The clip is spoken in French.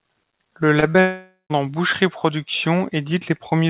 Le label Boucherie Productions édite les premiers